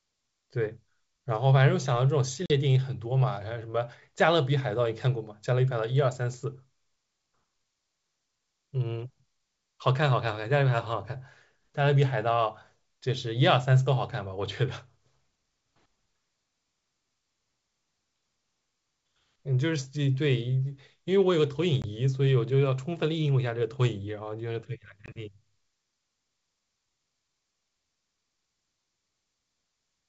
对，然后反正想到这种系列电影很多嘛，还有什么《加勒比海盗》，你看过吗？《加勒比海盗》一二三四，二三四嗯，好看，好看，好看，《加勒比海盗》很好看，《加勒比海盗》就是一二三四都好看吧，我觉得。嗯，就是对，对因为我有个投影仪，所以我就要充分利用一下这个投影仪，然后就是投影来看电影。